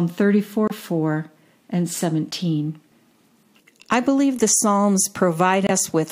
34:4 and 17. I believe the Psalms provide us with